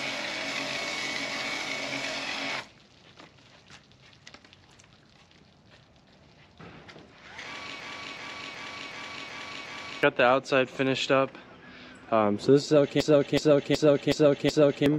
got the outside finished up. Um, so this is how it came trim